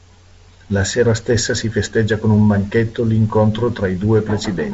La sera stessa si festeggia con un banchetto l'incontro tra i due presidenti.